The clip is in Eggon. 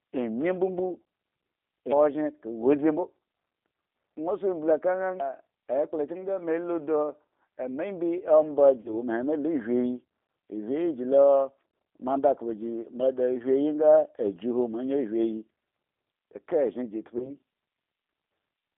ami mbobo oshzen ka wo zi mbo. won se ble ka gansa ekpla cheunga me lu odo ame mbi ombaji woma he me lo huiyi, hwiyi jilo ma andakubuji ma da hwi yi anga a juhu mo ayin a indi yi ka eshezen ji tpuyi